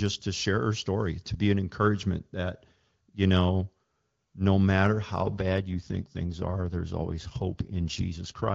just to share her story, to be an encouragement that, you know, no matter how bad you think things are, there's always hope in Jesus Christ.